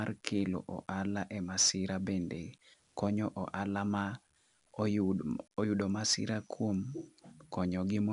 kelo ohala e masira bende konyo ohala ma oyud oyudo masira kuom konyogi